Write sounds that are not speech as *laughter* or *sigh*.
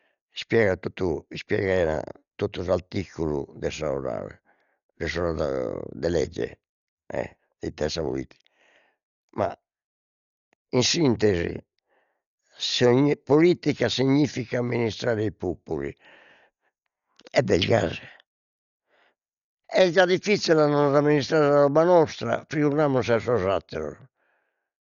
ispiegat totu ispiegaian totu s'articulu de sa 'odale de sa 'oda *hesitation* de legge e it'est sa politica, ma in sintesi *hesitation* politica significat amministrare i popoli ed est gasi, est già diffizzile a nos amministrare sa roba nostra, figuramus sa 'e sos atteros